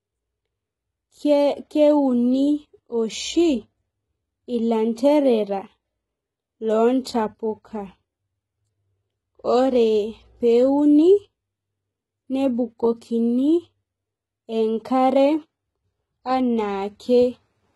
keuni oshi ilanderera lontapuka ore peuni nebukokini emkare enaake